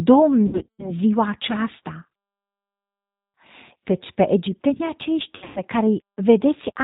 Domnul în ziua aceasta. Căci pe egiptenii aceștia pe care îi vedeți